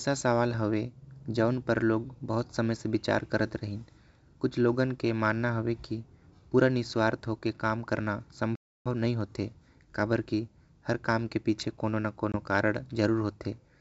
ऐसा सवाल होवे जॉन पर लोग बहुत समय ले विचार करत। रहीन कुछ लोगान के मानना हैवे की पूरा निस्वार्थ होकर। काम करना संभव नई होते। काबर कि हर काम के पीछे कोनो न कोनो कारण जरूर होते।